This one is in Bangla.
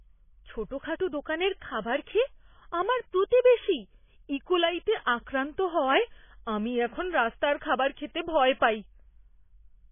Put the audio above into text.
ছোটখাটো দোকানের খাবার খেয়ে আমাদের প্রতিবেশী ইকোলাইতে আক্রান্ত হওয়ায় আমি এখন রাস্তার খাবার খেতে ভয় পাই।